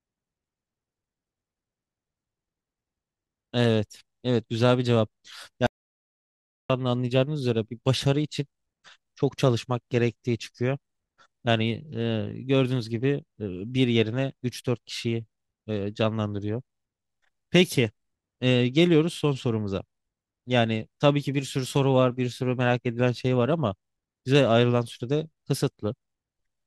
Evet. Evet güzel bir cevap. Yani buradan da anlayacağınız üzere bir başarı için çok çalışmak gerektiği çıkıyor. Yani e, gördüğünüz gibi e, bir yerine üç dört kişiyi e, canlandırıyor. Peki e, geliyoruz son sorumuza. Yani tabii ki bir sürü soru var, bir sürü merak edilen şey var ama bize ayrılan sürede kısıtlı.